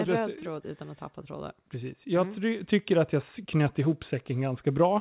att röd jag, tråd utan att tappa trådar. Precis. Jag mm. try, tycker att jag knöt ihop säcken ganska bra.